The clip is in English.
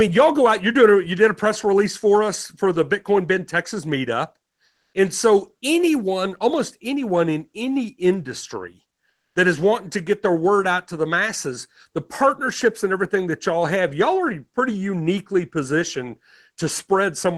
mean, y'all go out. You're doing. A, you did a press release for us for the Bitcoin Bend Texas meetup, and so anyone, almost anyone in any industry that is wanting to get their word out to the masses, the partnerships and everything that y'all have, y'all are pretty uniquely positioned to spread someone's